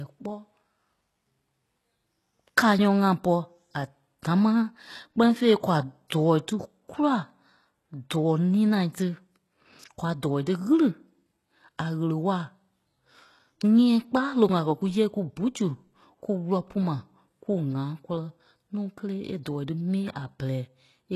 kpɔ́ kayɔ̂ŋ ŋai pɔ́ a dámaa kpɛ́ni fêi kwa dɔɔ tí kùla dɔɔ nina tí kwa dɔɔ tí ɣiri a ɣéle-waai. Nyɛ̃ɛ kpala loŋ a kɛ́ kúyee ku bú zu kúwulɔ pú mai kú ŋa kɔlɛ nuu kélee é dɔɔ tí mii a bɛlɛɛ é